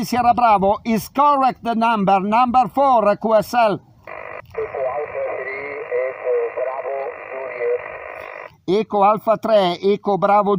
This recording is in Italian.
Sierra Bravo is correct the number, number 4 QSL. Eco Alfa 3, Eco Bravo